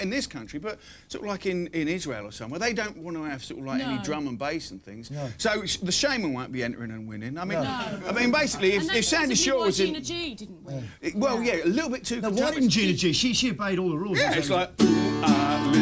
in this country, but sort of like in in Israel or somewhere. They don't want to have sort of like no. any drum and bass and things. No. So the Shamen won't be entering and winning. I mean, I mean, basically, if, if Sandie Shaw was in, Gina G didn't win. It, well, yeah. a little bit too. No, why didn't Gina G? She, she she obeyed all the rules. Yeah, it's like, ooh, ah,